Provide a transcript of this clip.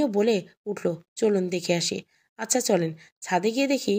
বলে উঠল চলুন দেখে আসি আচ্ছা চলেন ছাদে গিয়ে দেখি